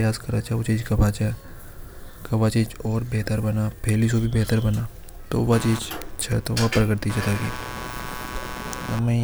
प्रगति च। वा चीज ओर ज्यादा बेहतर बना सके च प्रगति मतलब